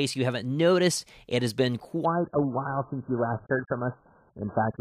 case you haven't noticed, it has been quite a while since you last heard from us. In fact,